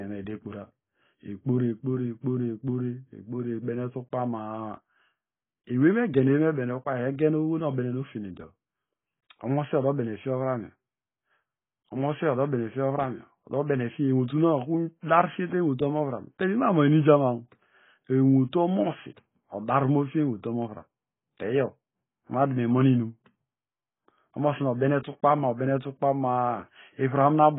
nuedekporar ekpore. ekpore ebenete ukpa ma- a eweynu meqenueweyin nu ukpayo egenoweynu obenen ofiekine dọ omisi odobenefie omovramyo omosi odobenefie omovrama enwotunown okru dar fiete enwotu omovram tevi mimamon inumnuijama. Enwotu omosi odar mofie enwotu omavram teyo inwadume imonuinum omosina obente ukpa ma, obenete ukpa ma- a ivran na